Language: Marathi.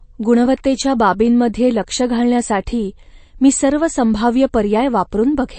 गुणवत्तेच्या बाबींमध्ये लक्ष घालण्यासाठी मी सर्व संभाव्य पर्याय वापरून बघेन.